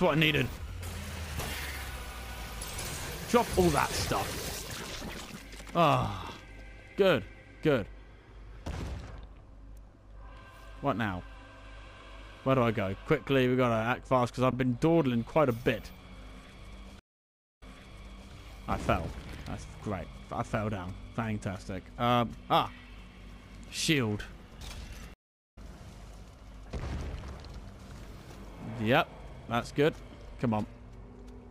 what I needed. Drop all that stuff. Ah. Oh, good. Good. What now? Where do I go? Quickly, we got to act fast because I've been dawdling quite a bit. I fell. That's great. I fell down. Fantastic. Um, ah. Shield. Yep. That's good. Come on.